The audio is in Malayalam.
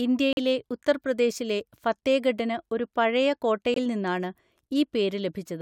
ഇന്ത്യയിലെ ഉത്തർപ്രദേശിലെ ഫത്തേഗഡിന് ഒരു പഴയ കോട്ടയിൽ നിന്നാണ് ഈ പേര് ലഭിച്ചത്.